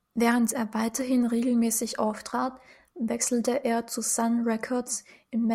Während er weiterhin regelmäßig auftrat, wechselte er zu Sun Records in